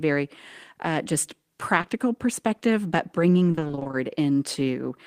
very uh, just practical perspective, but bringing the Lord into